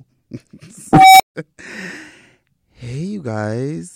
hey, you guys!